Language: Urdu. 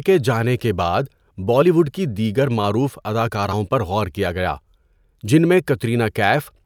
کے جانے کے بعد بالی ووڈ کی دیگر معروف اداکاراؤں پر غور کیا گیا، جن میں کترینہ کیف،